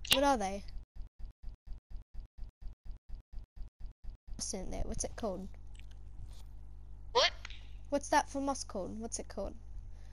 What are they? moss in there? What's it called? What? What's that for moss called? What's it called?